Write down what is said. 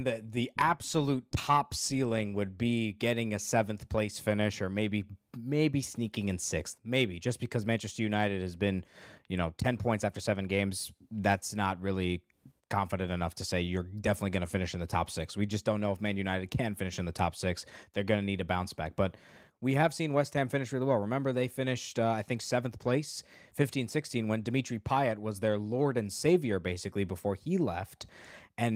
the the absolute top ceiling would be getting a seventh place finish, or maybe maybe sneaking in sixth, maybe just because Manchester United has been, you know, ten points after seven games. That's not really confident enough to say you're definitely going to finish in the top six. We just don't know if Man United can finish in the top six. They're going to need a bounce back, but we have seen West Ham finish really well. Remember, they finished, uh, I think, seventh place, 15 16, when Dimitri Payet was their lord and savior, basically, before he left. And,